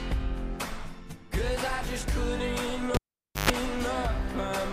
Cause I just couldn't open up, I'm